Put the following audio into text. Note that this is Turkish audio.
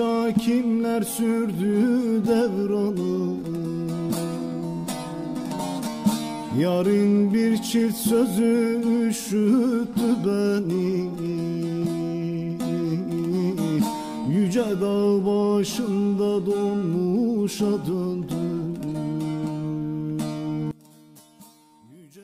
başa kimler sürdü devranı Yarın bir çift sözü üşüttü beni Yüce dağ başında donmuşa döndüm